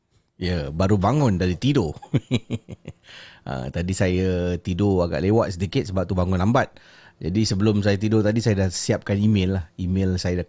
ya yeah, baru bangun dari tidur uh, tadi saya tidur agak lewat sedikit sebab tu bangun lambat jadi sebelum saya tidur tadi saya dah siapkan email lah. Email saya dah